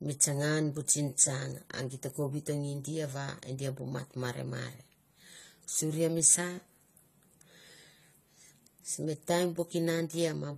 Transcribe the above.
mi tsanga ian bu tsintsang, a di te ko vitongia di va e dia bu mat